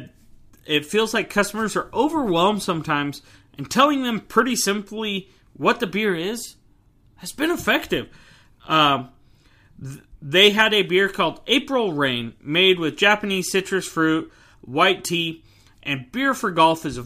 It feels like customers are overwhelmed sometimes, and telling them pretty simply what the beer is has been effective. Um, th- they had a beer called April Rain, made with Japanese citrus fruit, white tea, and Beer for Golf is a